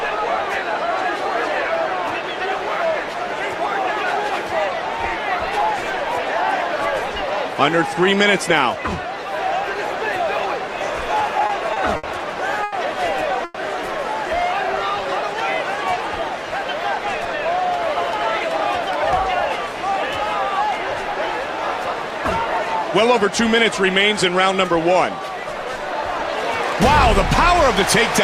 Under three minutes now. Well over two minutes remains in round number one. Wow, the power of the takedown